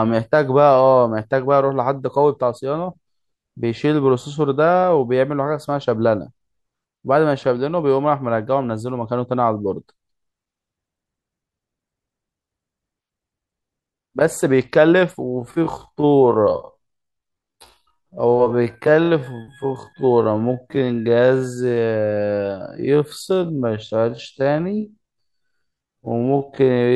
فمحتاج بقى اه محتاج بقى اروح لحد قوي بتاع صيانة بيشيل البروسيسور ده وبيعمل له حاجه اسمها شبلنه وبعد ما يشبلنه بيقوم راح مرجعه منزله مكانه تاني على البورد بس بيتكلف وفي خطوره هو بيتكلف وفي خطوره ممكن الجهاز ي- يفصل ما يشتغلش تاني وممكن